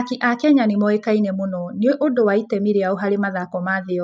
a Kenya nĩ moĩkaine mũno nĩ ũndũ wa itemi rĩao harĩ mathako ma thĩ